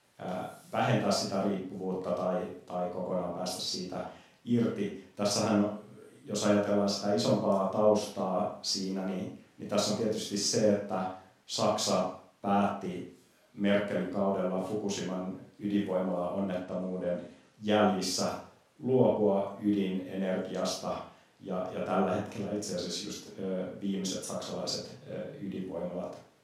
vähentää sitä riippuvuutta tai, tai kokonaan päästä siitä irti. Tässähän, jos ajatellaan sitä isompaa taustaa siinä, niin, niin tässä on tietysti se, että Saksa päätti Merkelin kaudella Fukushiman ydinvoimalla onnettomuuden jäljissä luopua ydinenergiasta ja, ja tällä hetkellä itse asiassa just ö, viimeiset saksalaiset ö, ydinvoimalat,